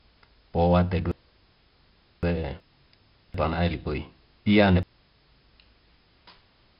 po watek wehe iyana pan ae likoi.